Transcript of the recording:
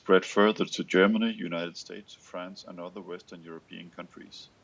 spread further to Germany, United States, France and other Western European countries.